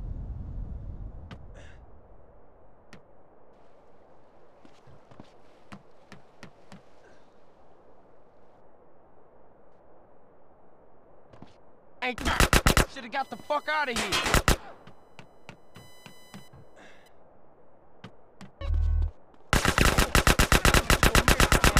ain't Should've got the fuck out of here.